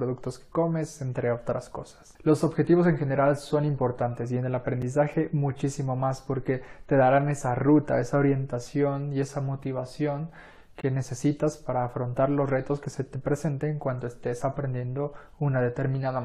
productos que comes, entre otras cosas. Los objetivos en general son importantes y en el aprendizaje muchísimo más porque te darán esa ruta, esa orientación y esa motivación que necesitas para afrontar los retos que se te presenten cuando estés aprendiendo una determinada